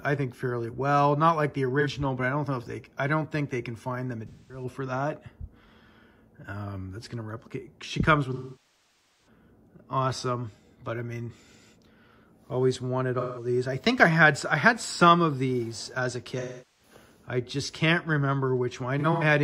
I think, fairly well. Not like the original, but I don't know if they, I don't think they can find the material for that. Um, that's going to replicate. She comes with Awesome. But I mean, always wanted these. I think I had, I had some of these as a kid. I just can't remember which one. I know I had